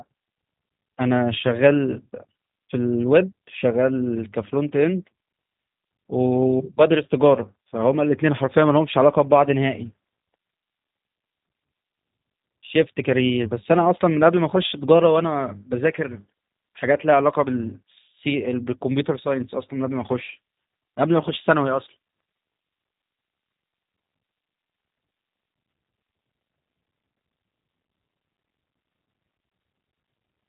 انا شغال في الويب شغال كفرونت اند وبدرس تجاره فهما الاتنين حرفيا ما لهمش علاقه ببعض نهائي شيفت كارير بس انا اصلا من قبل ما اخش تجاره وانا بذاكر حاجات لها علاقه بالسي بالكمبيوتر ساينس اصلا من قبل ما اخش قبل ما اخش ثانوي اصلا